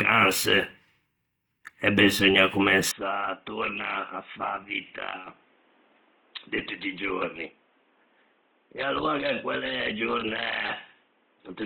vacanse e beseugna comensâ torna à fâ a vitta de tutti i giorni, e aloa gh'é quelle giornæ